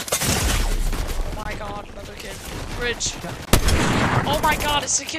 Oh my god, another kid. Bridge. Oh my god, it's the kid